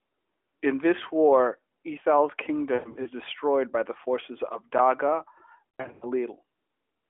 In this war, Ethal's kingdom is destroyed by the forces of Dagda and Ailill.